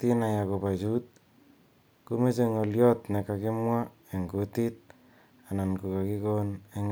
inei akobo chut komeche ng'olyot ne kakimwa eng kutit anan ko kakikon eng